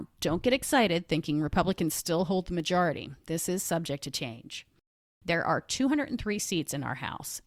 don't get excited thinking Republicans still hold the majority. This is subject to change. There are 203 seats in our House,